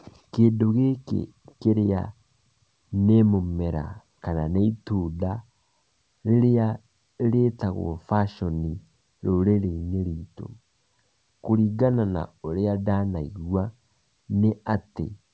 Kĩndũ gĩkĩ kĩrĩa nĩ mũmera kana nĩ itunda, rĩrĩa rĩtagwo baconi, rũrĩrĩ-inĩ rwitũ. Kũringana na ũrĩa ndanaigua nĩ atĩ,